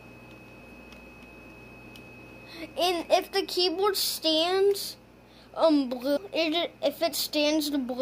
and if the keyboard stands um blue, it, if it stands blue